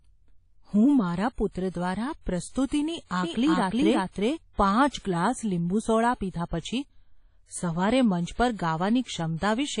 હું મારા પુત્ર દ્વારા પ્રસ્તુતિની આગલી રાત્રે પાંચ ગ્લાસ લીંબુ સોડા પીધા પછી સવારે મંચ પર ગાવાની ક્ષમતા વિશે